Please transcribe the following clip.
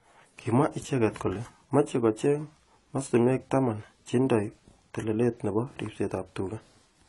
Kimwa icheket kole moche kocheng mastunwek taman cheindoi telelet nebo ribset ab tuga.